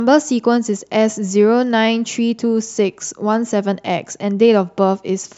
number sequence is S zero nine three two six one seven X and date of birth is